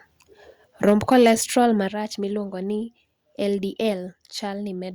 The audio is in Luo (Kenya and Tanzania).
romb kolestrol marach miluongo ni 'LDL'chal ni